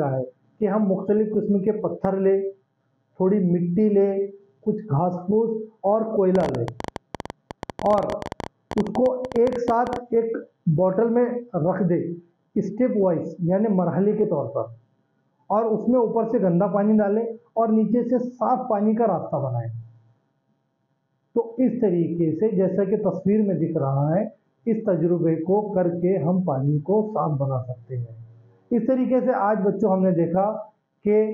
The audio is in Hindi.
है कि हम मुख्तलिफ़ किस्म के पत्थर ले थोड़ी मिट्टी ले कुछ घास फूस और कोयला ले और उसको एक साथ एक बॉटल में रख दे स्टेप वाइज यानी मरहले के तौर पर और उसमें ऊपर से गंदा पानी डालें और नीचे से साफ पानी का रास्ता बनाएं तो इस तरीके से जैसा कि तस्वीर में दिख रहा है इस तजुर्बे को करके हम पानी को साफ बना सकते हैं इस तरीके से आज बच्चों हमने देखा कि